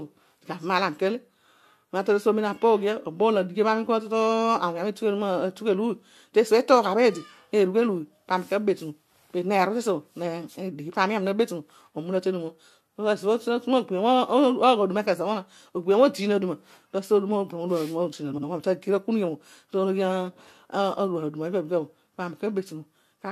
apooghia, paami katal ta dighi ōbhō tami tu tu awuny ami ketugheel te esi ituugha teedi amem eedi nenugheluy pami kabetunu ka ki tedum ōbho. ogbiom ōdiin aduma bhaami tagir akunighi ōbhō tagir akumughiour to loghi odual aduma ipabhō paami ka